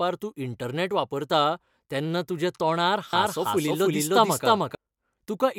तूं इंटरनॅट वापरता तेन्ना तुज्या तोंडार हांसो फुलिल्लो दिसता म्हाका. तुका